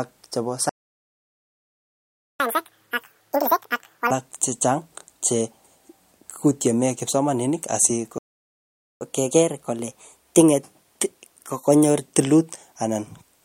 chebo sayansek ak inglisek ak walak chechang che kutiene kipsomaninik asikeker kole tinge kokonyor tilut anan